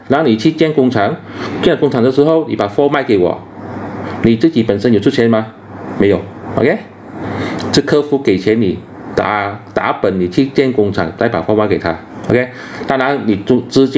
让你去建工厂，建了工厂的时候，你把货卖给我，你自己本身有出钱吗？没有，OK，是客户给钱你。打打本，你去建工厂，再把货卖给他。OK，当然你中之